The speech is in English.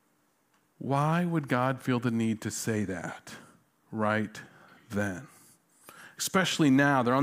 Why would God feel the need to say that right then? Especially now, they're on